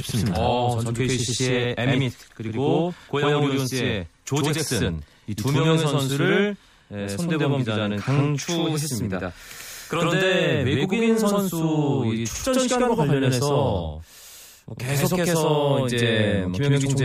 싶습니다. 어, 전주 KCC의 에밋 그리고 고양 오리온스의 조 잭슨 이 두 명의 선수를 예, 손대범 기자는 강추했습니다. 그런데 외국인 선수 출전 시간과 관련해서 뭐 계속해서 이제 뭐 김영기